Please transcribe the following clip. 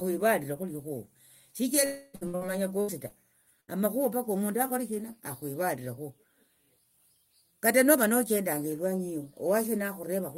akhwivalirekho likhuva shichira shonyola okhumanya kosi ta amakhuwa mpaka omundu akhole shina akhwivalirekhu kata nova nochendanga elwanyi owashio nakhurevakhu